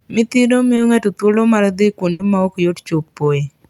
Midhiro miyo ng'ato thuolo mar dhi kuonde ma ok yot chopoe.